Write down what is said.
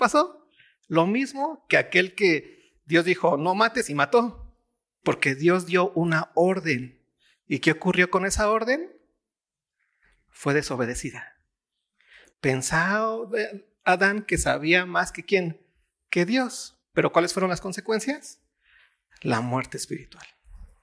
pasó? Lo mismo que aquel que Dios dijo, no mates y mató, porque Dios dio una orden. ¿Y qué ocurrió con esa orden? Fue desobedecida. Pensado eh, Adán que sabía más que quién, que Dios. Pero ¿cuáles fueron las consecuencias? La muerte espiritual.